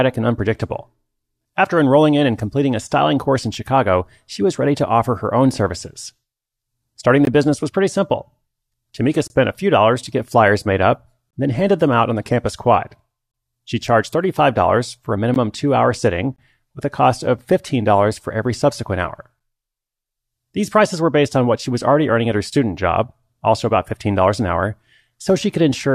and unpredictable. After enrolling in and completing a styling course in Chicago, she was ready to offer her own services. Starting the business was pretty simple. Tamika spent a few dollars to get flyers made up, then handed them out on the campus quad. She charged $35 for a minimum two hour sitting, with a cost of $15 for every subsequent hour. These prices were based on what she was already earning at her student job, also about $15 an hour, so she could ensure